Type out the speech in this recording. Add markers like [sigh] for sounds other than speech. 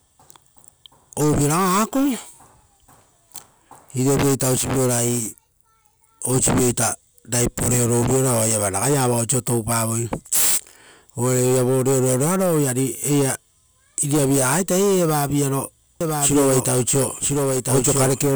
ovio raga akoo iriaviaita oiso vio ragai oisivio ita, ragai poreoro uriora oa iava ragai avao oiso toupavoi. [noise] Uvare oira vo reoreo roaro ari eira, iria via raga ita eira iria vavi aro sirova ita oiso, oiso karekeoro